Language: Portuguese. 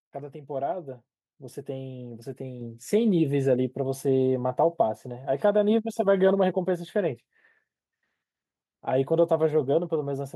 cada temporada você tem você tem 100 níveis ali pra você matar o passe, né? Aí cada nível você vai ganhando uma recompensa diferente. Aí quando eu tava jogando, pelo menos na